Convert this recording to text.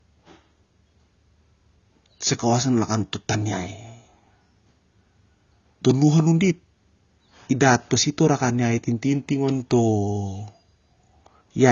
sai- kawas lakan toh' tan iahi toh nuh anun dit- i dat pasi to rakan iahi tintin onto iahi